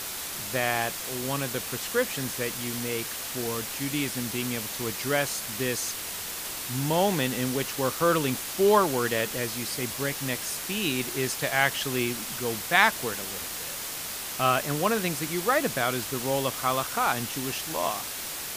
that one of the prescriptions that you make for Judaism being able to address this moment in which we're hurtling forward at, as you say, breakneck speed is to actually go backward a little bit. Uh, and one of the things that you write about is the role of halacha in Jewish law